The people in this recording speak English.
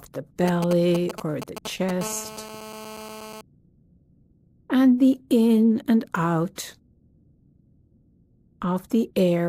the belly or the chest, and the in and out of the air